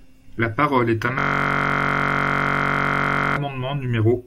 La parole est à l’amendement numéro